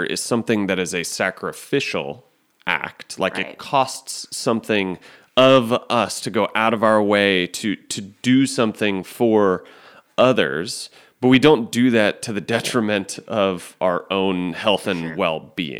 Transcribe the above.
is something that is a sacrificial act. Like right. it costs something of us to go out of our way to to do something for others but we don't do that to the detriment of our own health and sure. well-being